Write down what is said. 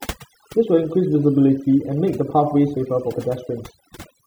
this will increase visibility and make the pathway safer for pedestrians